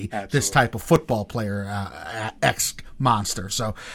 Absolutely. This type of football player, uh, ex uh, monster. So,